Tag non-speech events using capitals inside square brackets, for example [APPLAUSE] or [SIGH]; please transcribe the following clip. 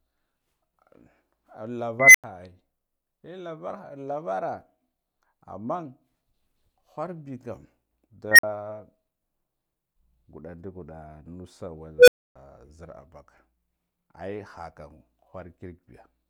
[HESITATION] labar ha ai eh lavara, amman khur bi kam nda ngu da ngidda nusar akan nzir abakar ai hakam [UNINTELLIGIBLE]